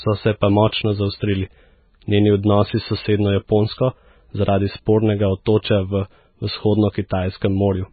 So se pa močno zaostrili njeni odnosi s sosednjo Japonsko zaradi spornega otočja v Vzhodnokitajskem morju.